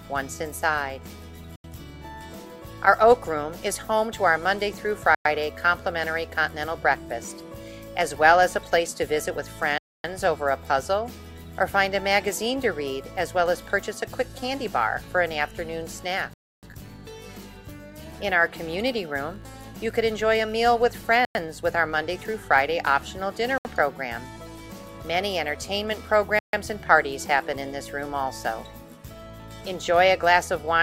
once inside. Our Oak Room is home to our Monday through Friday complimentary continental breakfast, as well as a place to visit with friends over a puzzle or find a magazine to read, as well as purchase a quick candy bar for an afternoon snack. In our community room, you could enjoy a meal with friends with our Monday through Friday optional dinner program Many entertainment programs and parties happen in this room also. Enjoy a glass of wine